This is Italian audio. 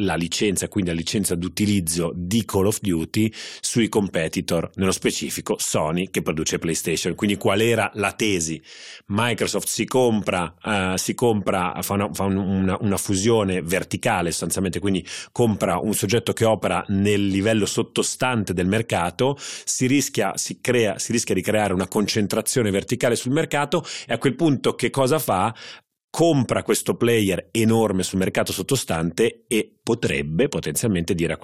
la licenza, quindi la licenza d'utilizzo di Call of Duty sui competitor, nello specifico Sony che produce PlayStation quindi qual era la tesi? Microsoft si compra, uh, si compra fa, una, fa una, una, fusione verticale sostanzialmente, quindi compra un soggetto che opera nel livello sottostante del mercato, si rischia, si crea, si rischia di creare una concentrazione verticale sul mercato e a quel punto che cosa fa? compra questo player enorme sul mercato sottostante e potrebbe potenzialmente dire a